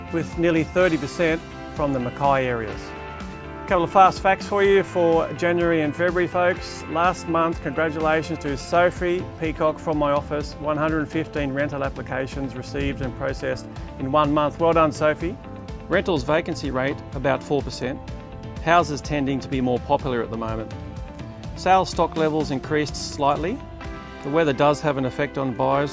with nearly 30% from the Mackay areas couple of fast facts for you for January and February folks. Last month, congratulations to Sophie Peacock from my office, 115 rental applications received and processed in one month. Well done Sophie. Rentals vacancy rate about 4%, houses tending to be more popular at the moment. Sales stock levels increased slightly. The weather does have an effect on buyers